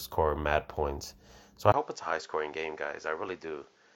score mad points. So I hope it's a high scoring game, guys. I really do.